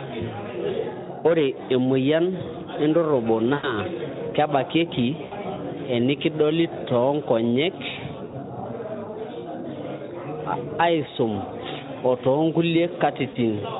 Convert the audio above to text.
ore emoyian endoropo kebakieki enikidoli toonkongek aisum oo too nkulie katitin